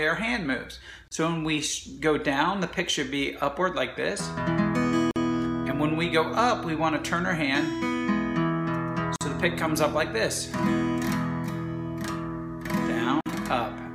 our hand moves. So when we go down, the pick should be upward like this. And when we go up, we want to turn our hand so the pick comes up like this. Down, up,